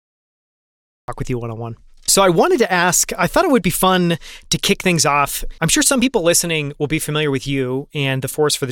talk with you one on one. So I wanted to ask, I thought it would be fun to kick things off. I'm sure some people listening will be familiar with you and the forest for the